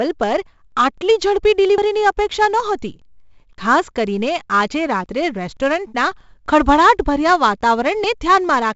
પર આટલી ઝડપી ડિલિવરીની અપેક્ષા નહોતી, ખાસ કરીને આજે રાત્રે રેસ્ટોરન્ટના ખળભળાટભર્યા વાતાવરણને ધ્યાનમાં